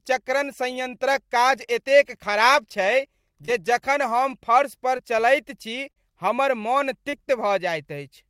पुनर्चक्रण संयंत्रक काज एतेक खराप छै जे जखन हम फर्श पर चलैत छी हमर मन तित्त भऽ जाइत अछि।